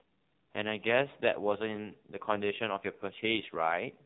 and I guess that wasn't the condition of your purchase right